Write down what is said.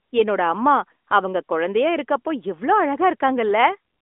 என்னோட அம்மா அவுங்க குழந்தையா இருக்க அப்போ எவ்ளோ அழகா இருக்காங்கல்ல